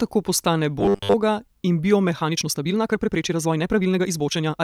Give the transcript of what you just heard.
tako postane bolj toga in biomehanično stabilna, kar prepreči razvoj nepravilnega izbočenja